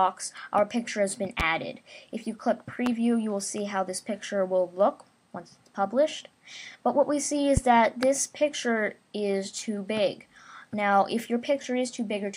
box, our picture has been added. If you click Preview, you will see how this picture will look once it's published. But what we see is that this picture is too big. Now, if your picture is too big or too